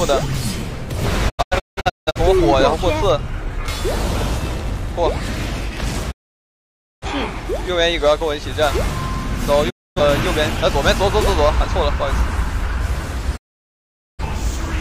的，来分散，然后躲火，然后过刺，过。是。右边一格，跟我一起站，走右呃右边，来左边，左左左左，喊错了，不好意思。